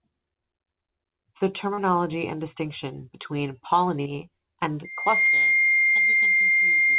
The terminology and distinction between 'polony' and 'cluster' have become confused recently.